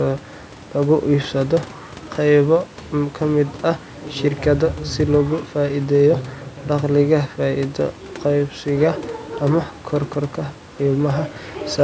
oo lagu iibsado qaybo ka mid ah shirkado si loogu faa’iideeyo dakhliga faa’iido qaybsiga ama kororka qiimaha